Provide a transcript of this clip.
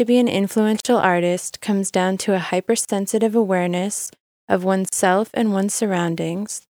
be an influential artist comes down to a hypersensitive awareness of oneself and one's surroundings,